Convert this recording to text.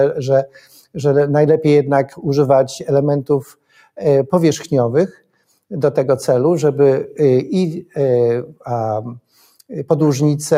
że, że najlepiej jednak używać elementów powierzchniowych do tego celu, żeby i a, podłużnice